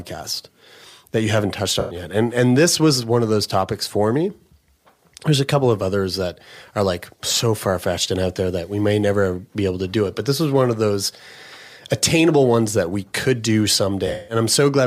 podcast that you haven't touched yet and and this was one of those topics for me there's a couple of others that are like so far-fetched and out there that we may never be able to do it but this was one of those attainable ones that we could do someday and i'm so glad